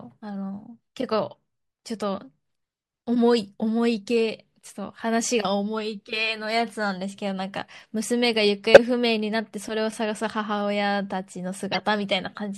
あの、結構、ちょっと重い、重い系、ちょっと話が重い系のやつなんですけど、なんか、娘が行方不明になってそれを探す母親たちの姿みたいな感じ